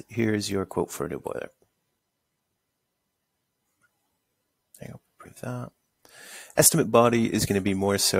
Here is your quote for a new boiler. There you go. Pretty that. Estimate body is going to be more so